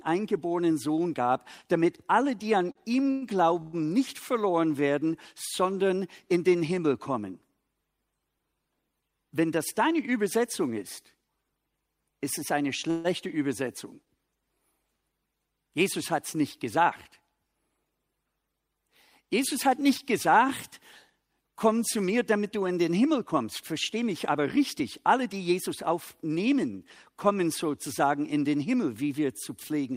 eingeborenen Sohn gab, damit alle, die an ihm glauben, nicht verloren werden, sondern in den Himmel kommen. Wenn das deine Übersetzung ist, ist es eine schlechte Übersetzung. Jesus hat es nicht gesagt. Jesus hat nicht gesagt, komm zu mir, damit du in den Himmel kommst. Versteh mich aber richtig. Alle, die Jesus aufnehmen, kommen sozusagen in den Himmel, wie wir zu pflegen